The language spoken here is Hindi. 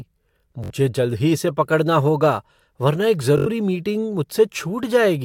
मुझे जल्द ही इसे पकड़ना होगा, वरना एक ज़रूरी मीटिंग मुझसे छूट जाएगी!